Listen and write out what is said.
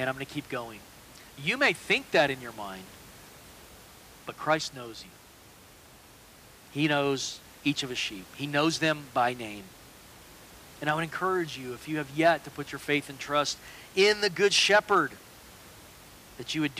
I'm going to keep going. You may think that in your mind, but Christ knows you. He knows each of his sheep, he knows them by name. And I would encourage you, if you have yet to put your faith and trust in the Good Shepherd, that you would